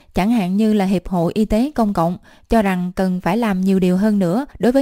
chẳng hạn như là Hiệp hội Y tế Công cộng, cho rằng cần phải làm nhiều điều hơn nữa đối với